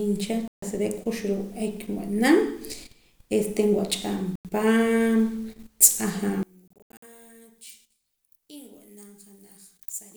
cha qa'sa k'uxb'al wa'ek nb'anam nwach'am paam ntz'ajam wach y nb'anam janaj sa